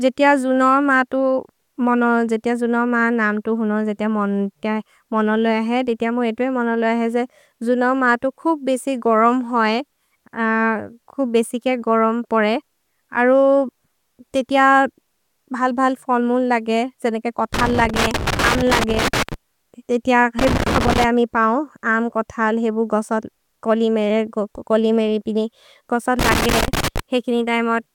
जे तिअ जुन म तु मन, जे तिअ जुन म नाम् तु हुन, जे तिअ मन लो अहे, दे तिअ मु एतो ए मन लो अहे, जे जुन म तु खुब् बेसि गरम् होये, खुब् बेसिके गरम् प्रए। अरो ते तिअ भल् भल् फोर्मुले लगे, जेनेके कोथल् लगे, आम् लगे, ते तिअ हेबु खबोले अमि पौ, आम्, कोथल्, हेबु गोसद्, कोलिमेरि, कोलिमेरि पिनि, गोसद् लगे। हेकिनि तैम,